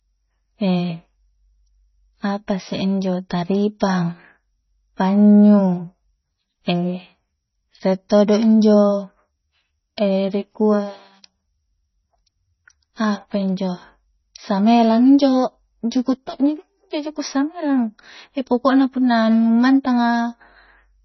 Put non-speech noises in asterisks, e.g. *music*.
apa isse injo taripang, panyyu, *hesitation* rie todo injo rikua apanjo samelang injo juku' to' ji ganna injo juku' samelang *hesitation* poko'na punna nu mantang a